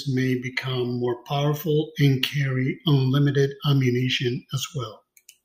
may be more powerful and carry unlimited ammunition as well.